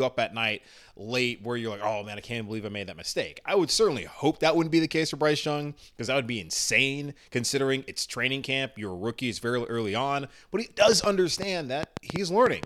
up at night late where you're like, oh man, I can't believe I made that mistake? I would certainly hope that wouldn't be the case for Bryce Young because that would be insane considering it's training camp, you're a rookie, it's very early on, but he does understand that he's learning